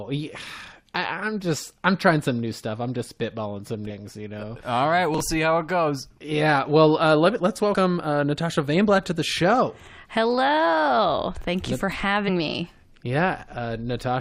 I, am just I'm trying some new stuff. I'm just spitballing some new things, you know. All right, we'll see how it goes. Yeah. Well, uh, let us welcome uh, Natasha Vaynblat to the show. Hello. Thank you Na- for having me. Yeah, uh, Natasha,